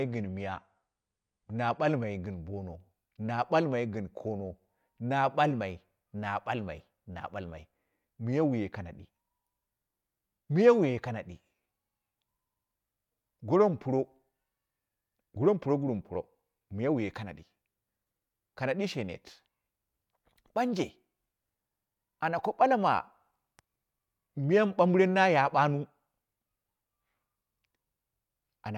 gɨn miya, na balmai gɨn bno na balmai gɨn kono, na balmai, na balma na balmai, miya wuye kanadi, miya wug kanadi, goro mɨ pro, gero proguru mɨ goro miya waye kanadi, kanadii she neet banje ana ko balama, moi bambɨren naya banu, ana